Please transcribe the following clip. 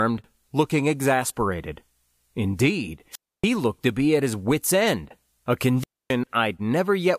looking exasperated. Indeed, he looked to be at his wits' end, a condition I'd never yet